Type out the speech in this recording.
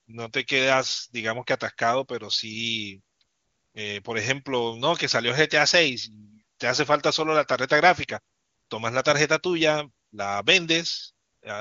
no te quedas, digamos que atascado, pero sí Eh, por ejemplo, no, que salió GTA 6, te hace falta solo la tarjeta gráfica. Tomas la tarjeta tuya, la vendes ah,